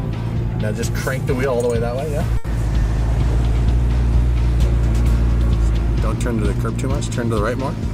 Now just crank the wheel all the way that way, yeah. Don't turn to the curb too much. Turn to the right more.